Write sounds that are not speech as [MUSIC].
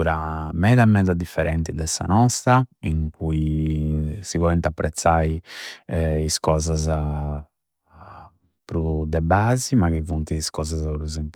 cultura meda meda differenti de sa nosta, in cui si pointi apprezzai [HESITATION] is cosasa pru de basi, ma chi funtisi is cosasa prusu